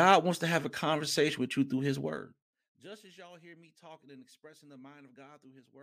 God wants to have a conversation with you through His word. Just as y'all hear me talking and expressing the mind of God through His